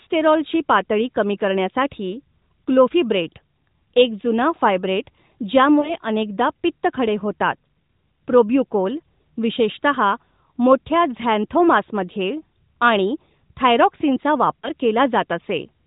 कोलेस्टेरॉलची पातळी कमी करण्यासाठी क्लोफिब्रेट एक जुना फायब्रेट ज्यामुळे अनेकदा पित्त खडे होतात, प्रोब्युकोल विशेषतहा मोठ्या झॅन्थोमासमध्ये आणि थायरॉक्सिनचा वापर केला जात असे.